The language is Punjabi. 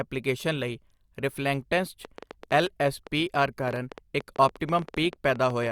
ਐਪਲੀਕੇਸ਼ਨ ਲਈ ਰਿਫ਼ਲੈਂਕਟੈਂਸ 'ਚ ਐੱਲਐੱਸਪੀਆਰ ਕਾਰਨ ਇੱਕ ਆਪਟੀਮਮ ਪੀਕ ਪੈਦਾ ਹੋਇਆ।